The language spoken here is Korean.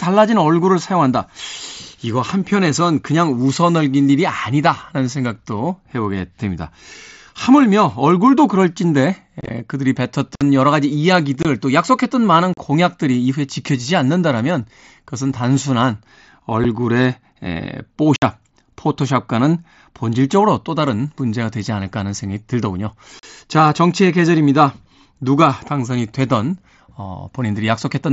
달라진 얼굴을 사용한다. 이거 한편에선 그냥 웃어넘긴 일이 아니다라는 생각도 해보게 됩니다. 하물며 얼굴도 그럴진데 에, 예, 그들이 뱉었던 여러 가지 이야기들 또 약속했던 많은 공약들이 이후에 지켜지지 않는다라면 그것은 단순한 얼굴의 에, 뽀샵, 예, 포토샵과는 본질적으로 또 다른 문제가 되지 않을까 하는 생각이 들더군요. 자, 정치의 계절입니다. 누가 당선이 되던 어, 본인들이 약속했던